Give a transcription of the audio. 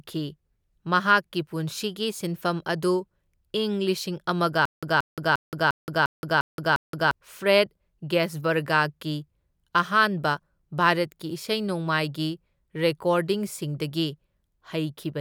ꯑꯣꯏꯈꯤ, ꯃꯍꯥꯛꯀꯤ ꯄꯨꯟꯁꯤꯒꯤ ꯁꯤꯟꯐꯝ ꯑꯗꯨ ꯏꯪ ꯂꯤꯁꯤꯡ ꯑꯃꯒ ꯐ꯭ꯔꯦꯗ ꯒꯦꯁꯕꯔꯒꯀꯤ ꯑꯍꯥꯟꯕ ꯚꯥꯔꯠꯀꯤ ꯏꯁꯩ ꯅꯣꯡꯃꯥꯏꯒꯤ ꯔꯦꯀꯣꯔꯗꯤꯡꯁꯤꯡꯗꯒꯤ ꯍꯩꯈꯤꯕꯅꯤ꯫